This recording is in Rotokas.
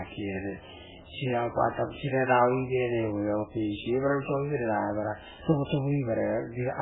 siraopa tavakiare ra ouivere, eisi eva rutu ouivere ra vara tovotovoive